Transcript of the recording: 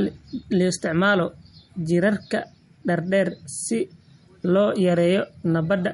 isticmaalo jiirarka dhaadheer si loo yareeyo nabaad